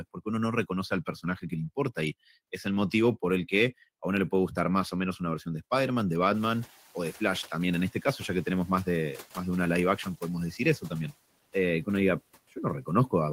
Es porque uno no reconoce al personaje que le importa y es el motivo por el que a uno le puede gustar más o menos una versión de Spider-Man, de Batman o de Flash también. En este caso, ya que tenemos más de, más de una live action, podemos decir eso también. Eh, que uno diga, yo no reconozco a